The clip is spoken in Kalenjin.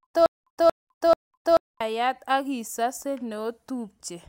Kiptayat agisase neo tupche